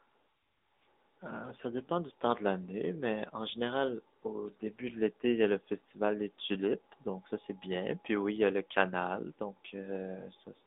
Euh, ça dépend du temps de l'année, mais en général, au début de l'été, il y a le festival des tulipes, donc ça c'est bien. Puis oui, il y a le canal, donc euh, ça